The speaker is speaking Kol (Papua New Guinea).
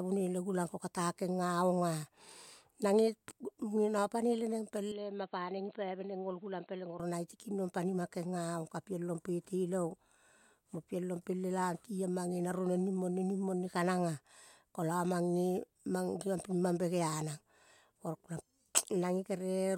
raivonoi le gulang ko-ka ta kenga ong ah. Nange no-panoi le neng pel ah ma pa neng gipaive neng gol gulang peleng oro nang ge ti kinong panima gea-ong, ka-piel lom pe itele ong mo piel lom pel lelaong tiong mange na roneng ning mone ning mone ka-nang ah. Kolo mange, mangeong ping mang begea nang nange kere